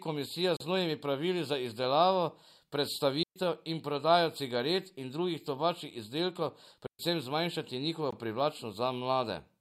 komisija z novimi pravili za izdelavo, predstavitev in prodajo cigaret in drugih tobačnih izdelkov predvsem zmanjšati njihovo privlačnost za mlade.